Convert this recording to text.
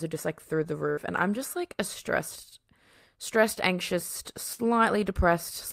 are just like through the roof. And I'm just like a stressed, stressed, anxious, slightly depressed,